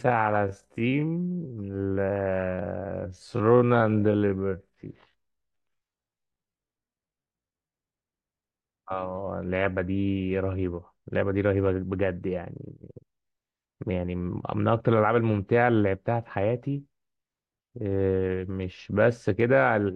ساعة على ستيم ل... ثرون اند ليبرتي اه اللعبة دي رهيبة اللعبة دي رهيبة بجد يعني يعني من أكتر الألعاب الممتعة اللي لعبتها في حياتي آه، مش بس كده ال-